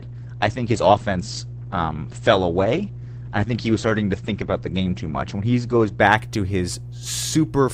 I think his offense um, fell away. I think he was starting to think about the game too much. When he goes back to his super